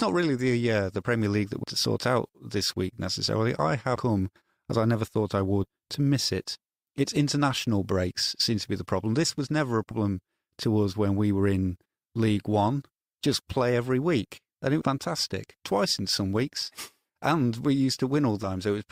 not really the uh, the Premier League that to sort out this week necessarily. I have come, as I never thought I would, to miss it. It's international breaks seem to be the problem. This was never a problem to us when we were in League One. Just play every week, and it was fantastic. Twice in some weeks, and we used to win all the time, so it was